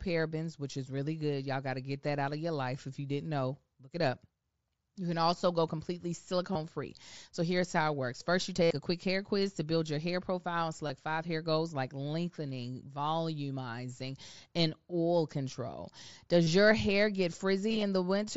parabens, which is really good. Y'all got to get that out of your life if you didn't know. Look it up. You can also go completely silicone free. So here's how it works. First, you take a quick hair quiz to build your hair profile and select five hair goals like lengthening, volumizing, and oil control. Does your hair get frizzy in the winter